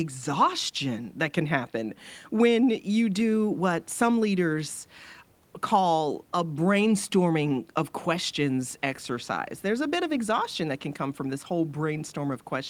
exhaustion that can happen when you do what some leaders call a brainstorming of questions exercise. There's a bit of exhaustion that can come from this whole brainstorm of